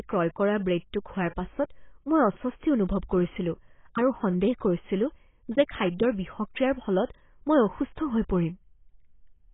ক্ৰয় কৰা ব্ৰেডটো খোৱাৰ পাছত মই অস্বস্তি অনুভৱ কৰিছিলোঁ আৰু সন্দেহ কৰিছিলোঁ যে খাদ্যৰ বিষক্ৰিয়াৰ ফলত মই অসুস্থ হৈ পৰিম।